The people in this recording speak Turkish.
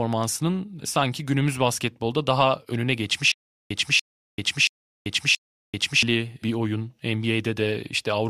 performansının sanki günümüz basketbolda daha önüne geçmiş temelli bir oyun. NBA'de de işte